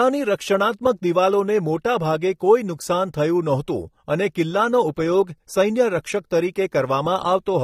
રક્ષણાત્મક દિવાલોને મોટા ભાગે કોઈ નુકસાન થયું નહોતું અને કિલ્લાનો ઉપયોગ સૈન્ય રક્ષક તરીકે કરવામાં આવતો